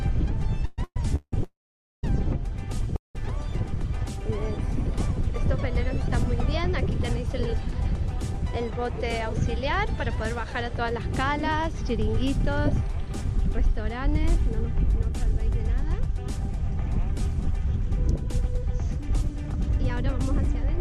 bote auxiliar para poder bajar a todas las calas, chiringuitos, restaurantes, no nos de nada. Y ahora vamos hacia